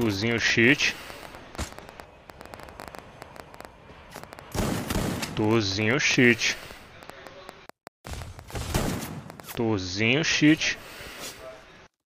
Tuzinho cheat. Tozinho shit, Tozinho shit,